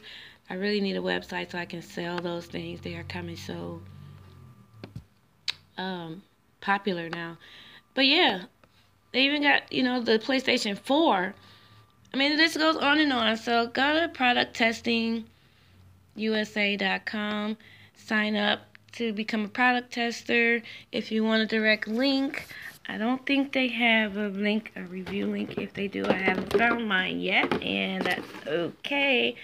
I really need a website so I can sell those things. They are coming so um, popular now. But yeah, they even got, you know, the PlayStation 4 I mean, this goes on and on. So go to producttestingusa.com, sign up to become a product tester. If you want a direct link, I don't think they have a link, a review link. If they do, I haven't found mine yet, and that's okay.